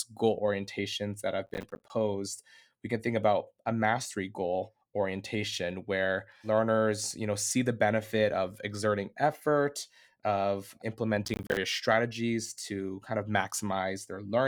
goal orientations that have been proposed, we can think about a mastery goal orientation where learners, you know, see the benefit of exerting effort of implementing various strategies to kind of maximize their